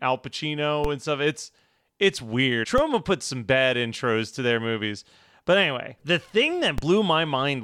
Al Pacino and stuff. It's it's weird. Troma put some bad intros to their movies. But anyway, the thing that blew my mind